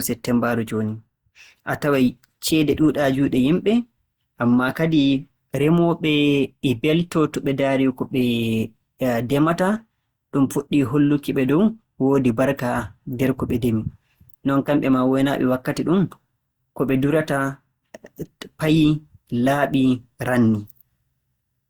Settemmbaaru jooni. A taway ceede ɗuuɗaa juuɗe yimɓe, ammaa kadi, remooɓe e mbeltoo to ɓe ndaarii ko ɓe ndemata, ɗum fuɗɗii holluki-ɓe dow woodi barka nder ko ɓe ndemi. Non kamɓe maa waynaaɓe wakkati ɗum, ko ɓe ndurata fayii, laaɓii, rannii.